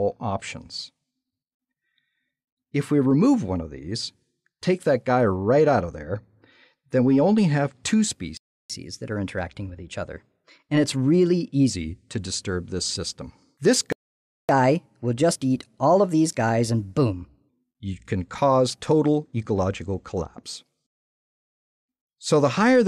options. If we remove one of these, take that guy right out of there, then we only have two species that are interacting with each other and it's really easy to disturb this system. This guy will just eat all of these guys, and boom, you can cause total ecological collapse. So, the higher the